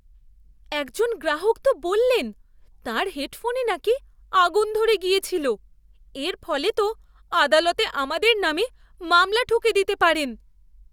একজন গ্রাহক তো বললেন তাঁর হেডফোনে নাকি আগুন ধরে গিয়েছিলো! এর ফলে তো আদালতে আমাদের নামে মামলা ঠুকে দিতে পারেন!